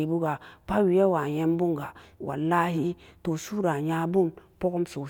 gah pat wei bewa yinbanga walahi suma yanbon pukum sosai